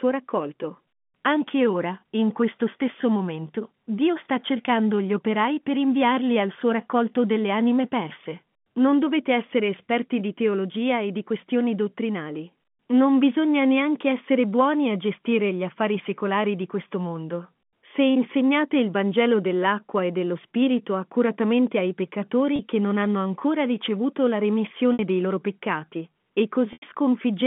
suo raccolto. Anche ora, in questo stesso momento, Dio sta cercando gli operai per inviarli al suo raccolto delle anime perse. Non dovete essere esperti di teologia e di questioni dottrinali. Non bisogna neanche essere buoni a gestire gli affari secolari di questo mondo. Se insegnate il Vangelo dell'acqua e dello Spirito accuratamente ai peccatori che non hanno ancora ricevuto la remissione dei loro peccati, e così sconfiggete